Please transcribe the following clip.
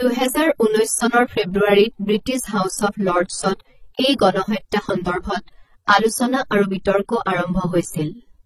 দুহেজাৰ ঊনৈছ চনৰ ফেব্ৰুৱাৰীত ব্ৰিটিছ হাউছ অৱ লৰ্ডছত এই গণহত্যা সন্দৰ্ভত আলোচনা আৰু বিতৰ্ক আৰম্ভ হৈছিল।